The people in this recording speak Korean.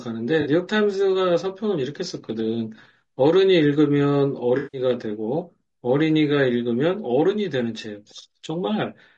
생각하는데, 뉴욕타임스가 서평을 이렇게 썼거든. 어른이 읽으면 어린이가 되고, 어린이가 읽으면 어른이 되는 책. 정말